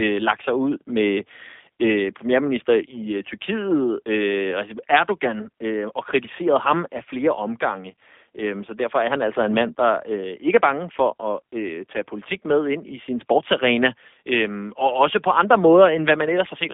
øh, lagt sig ud med øh, premierminister i øh, Tyrkiet, øh, Erdogan, øh, og kritiseret ham af flere omgange. Øh, så derfor er han altså en mand, der øh, ikke er bange for at øh, tage politik med ind i sin sportsarena, øh, og også på andre måder, end hvad man ellers har set